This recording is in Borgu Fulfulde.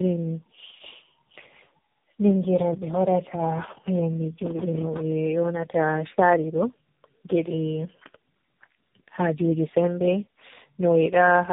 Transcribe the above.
irin dinkiral be waadata yende juulde ɗum be yoonata shadi ɗo gede haa juji sembe. No yida